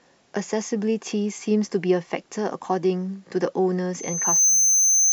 accessibility seems to be a factor according to the owners and customers